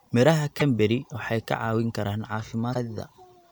Midhaha cranberry waxay ka caawin karaan caafimaadka kaadida.